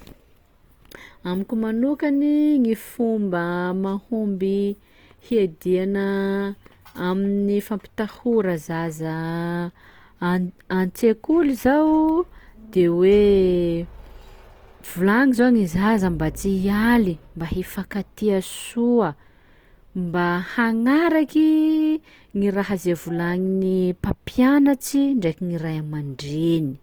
Amiko manokany gny fomba mahomby hiadiana amin'ny fampitahora zaza an- an-tsekoly zao de hoe volano zao ny zaza mba tsy hialy, mba hifankatia soa, mba hagnaraky gny raha zay volanin'gny mpampianatsy ndraiky gny ray aman-dreny.